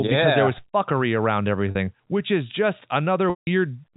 yeah. because there was fuckery around everything, which is just another weird,